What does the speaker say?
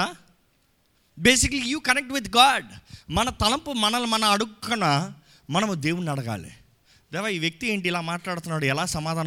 basically you connect with God మన తలంపు మనల్ని మన అడుగున మనము దేవుణ్ణి అడగాలి దేవా ఈ వ్యక్తి ఏంటి ఇలా మాట్లాడుతున్నాడు ఎలా సమాధానం